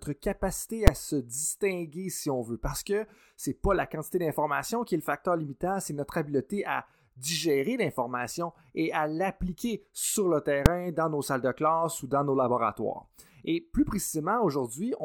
capacité à se distinguer si on veut, parce que c'est pas la quantité d'informations qui est le facteur limitant, c'est notre habileté à digérer l'information et à l'appliquer sur le terrain, dans nos salles de classe ou dans nos laboratoires. Et plus précisément, aujourd'hui,